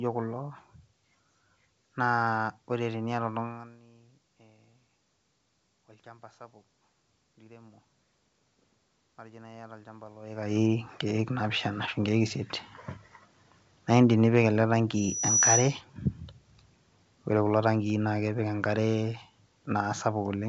kulo naa ore teniata oltungani ee olchampa sapuk liremu, matejo naaji iyata olchampa loikai inkeek napishana ashu inkeek isiet, naa idim nipik ele tanki enkare. ore kulo tankii na ipik enkare naa sapuk oleng.